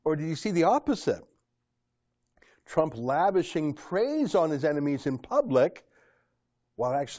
Or did you see the opposite? Trump lavishing praise on his enemies in public while actually